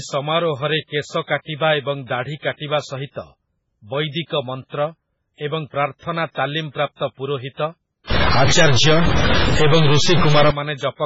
ସମାରୋହରେ କେଶ କାଟିବା ଏବଂ ଦାଢ଼ି କାଟିବା ସହିତ ବୈଦିକ ମନ୍ତ୍ର ଏବଂ ପ୍ରାର୍ଥନା ତାଲିମପ୍ରାପ୍ତ ପୁରୋହିତ, ଆଚାର୍ଯ୍ୟ ଏବଂ ଋଷିକୁମାରମାନେ ଜପ